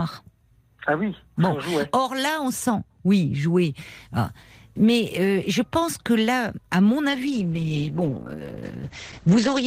noire. Ah oui. Bon. Or là, on sent. Oui, jouer. Ah. Mais je pense que là, à mon avis, mais bon, vous auriez